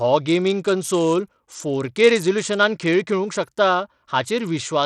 हो gaming console four K रिझोल्यूशनांत खेळ खेळूंक शकता हाचेर विश्वासच